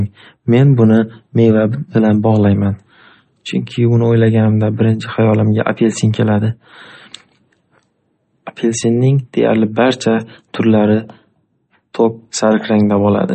men buni meva bilan bog’layman. Chunki uni o’ylaganimda birinchi hayolimga apelsin keladi. Apelsinning deyarli barcha turlari to’q sariq rangda bo’ladi.